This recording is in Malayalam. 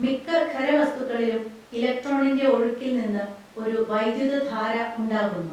മിക്ക ഖര വസ്തുക്കളിലും ഇലക്ട്രോണിൻ്റെ ഒഴുക്കിൽ നിന്ന് ഒരു വൈദ്യുതധാര ഉണ്ടാകുന്നു.